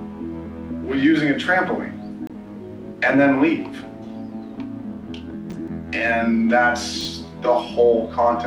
using a trampoline and then leave. And that's the whole contest.